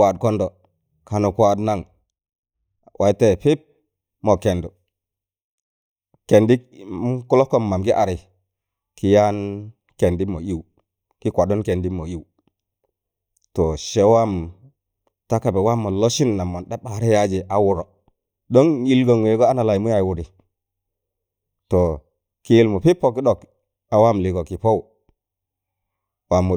kwaad kọndọ kanụ kwaad nan waị tẹịzẹ pịp mọ kẹndụ kẹndị kụlọkọm mam gị adị kị yaan kẹndịm mọ iụụ ki kwaɗụn kẹndịm mọ ịwọ to sẹ waam ta kaba waan mọn lọsịn nam mọn ɗa barẹ yaajị a wụdọ don n ịlgọ n wẹẹgọ ana laịmụ yaaz wụdị to kị yịlmụ pip pọkịɗọk a waam lịịgọ kịpọwụ waam mọ